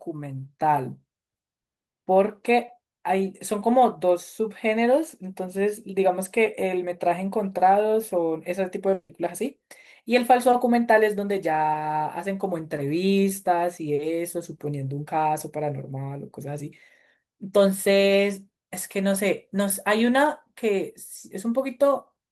documental, porque hay, son como dos subgéneros, entonces digamos que el metraje encontrado son ese tipo de películas así, y el falso documental es donde ya hacen como entrevistas y eso, suponiendo un caso paranormal o cosas así. Entonces, es que no sé, nos, hay una que es es un poquito...